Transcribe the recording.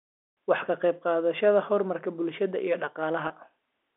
waxaad ka qayb qaadanaysaa horumarka bulshada iyo dhaqaalaha.